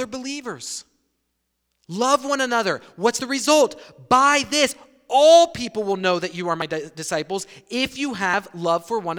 believers. Love one another. What's the result? By this, all people will know that you are my disciples if you have love for one